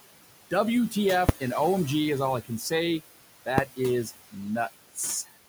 WTF and OMG is all I can say. That is nuts.